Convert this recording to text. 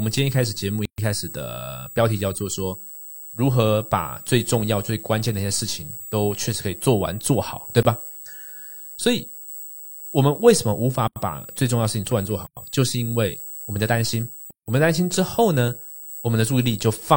们今天一开始节目，一开始的标题叫做“说如何把最重要、最关键的一些事情都确实可以做完做好”，对吧？所以，我们为什么无法把最重要的事情做完做好，就是因为我们在担心。我们担心之后呢，我们的注意力就放